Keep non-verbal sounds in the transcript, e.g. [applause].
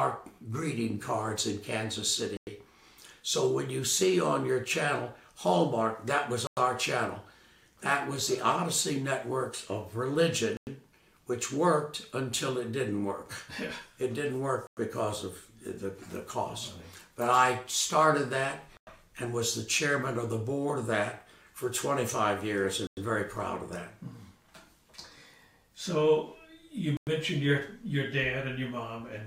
Greeting Cards in Kansas City. So when you see on your channel Hallmark, that was our channel. That was the Odyssey Networks of Religion, which worked until it didn't work. [laughs] it didn't work because of the, the cost. But I started that and was the chairman of the board of that for 25 years and very proud of that. Mm-hmm. So you mentioned your your dad and your mom in